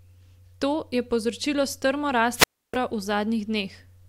To je povzročilo strmo rast evra v zadnjih dneh.